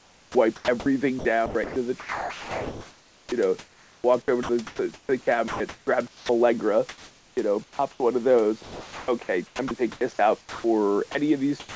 wiped everything down right into the trash can. You know, walked over to the to, to the cabinet, grabbed some Allegra, you know, popped one of those, and I was like, okay, time to take this out before any of these